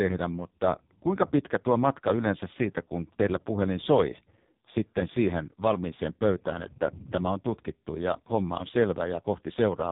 tehdä, mutta kuinka pitkä tuo matka yleensä siitä, kun teillä puhelin soi sitten siihen valmiiseen pöytään, että tämä on tutkittu ja homma on selvä ja kohti seuraavaa,